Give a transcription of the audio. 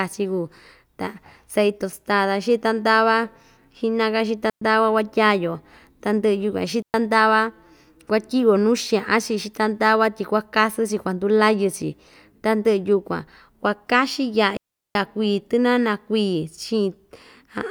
kachi kuu ta saꞌi tostada xita ndava xiꞌna‑ka xita ndava kuatya‑yo ta ndɨꞌɨ yukuan xita ndava kuatyiꞌi‑yo nuu xaꞌan chiꞌin xita ndava tyi kuakasɨn chi kuandulayɨ‑chi tandɨꞌɨ yukuan kua kaxɨn yaꞌi yaꞌa kui tɨnana kui chiꞌin